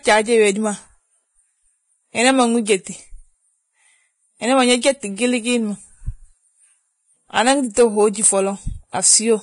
haje wédi ma, imanwi jéti, imanan yaa jéti gwili giindi ma. Anan wi títa wooji foloŋ, a fsíyo,